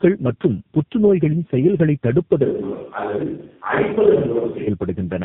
மற்றும் புற்றுநோய்களின் செயல்களைத் தடுப்பதன் மூலம் அல்லது அழிப்பதன் மூலம் செயல்படுகின்றன.